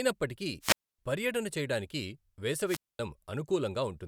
అయినప్పటికీ పర్యటన చేయడానికి వేసవి కాలం అనుకూలంగా ఉంటుంది.